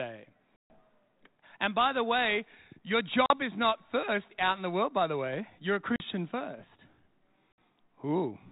And by the way, your job is not first out in the world, by the way. You're a Christian first. Ooh.